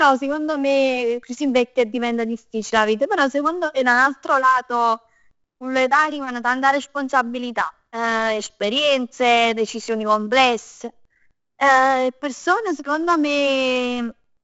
però secondo me più si invecchia e diventa difficile 'a vita, però dall'altro lato cu l'età arrivan tante responsabilità. Esperienze, decisioni complesse. 'E persone secondo me